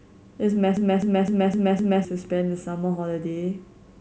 is Macedonia to spend the summer holiday